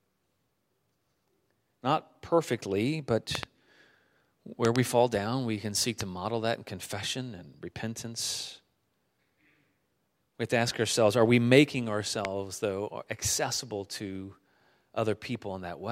Not perfectly, but where we fall down, we can seek to model that in confession and repentance. We have to ask ourselves are we making ourselves, though, accessible to other people in that